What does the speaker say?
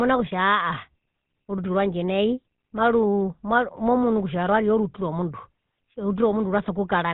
umuna kutja aahaa orutu rwandje nai maruu momunu kutja rwarire orutu romundu orutu romundu rusokukara